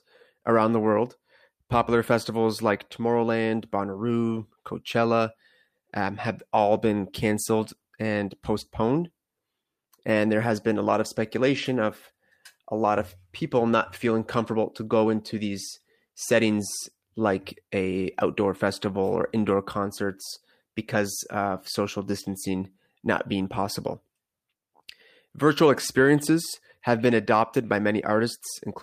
around the world, Popular festivals like Tomorrowland, Bonnaroo, Coachella um, have all been canceled and postponed. And there has been a lot of speculation of a lot of people not feeling comfortable to go into these settings like a outdoor festival or indoor concerts because of social distancing not being possible. Virtual experiences have been adopted by many artists,